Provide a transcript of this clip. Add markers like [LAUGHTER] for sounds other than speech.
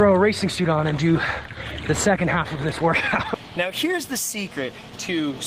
throw a racing suit on and do the second half of this workout. [LAUGHS] Now here's the secret to